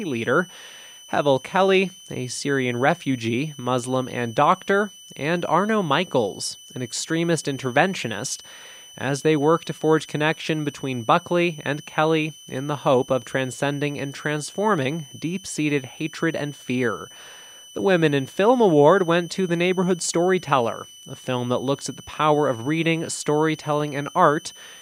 leader, Heval Kelli, a Syrian refugee, Muslim, and doctor, and Arno Michaels, an extremist interventionist as they work to forge connection between Buckley and Kelli in the hope of transcending and transforming deep seated hatred and fear. The Women in Film Award went to The Neighborhood Storyteller, a film that looks at the power of reading, storytelling, and art